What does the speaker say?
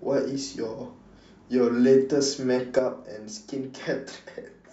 what is your your latest makeup and skincare trends